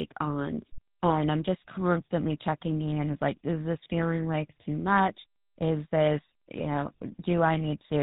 on and i'm just constantly checking in is like is this feeling like too much is this you know do i need to